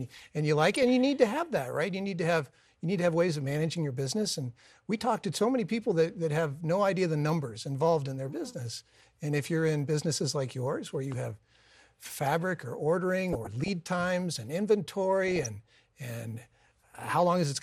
and you like it, and you need to have that, right? You need to have you need to have ways of managing your business. And we talk to so many people that, that have no idea the numbers involved in their business. And if you're in businesses like yours, where you have fabric or ordering or lead times and inventory and and how long is it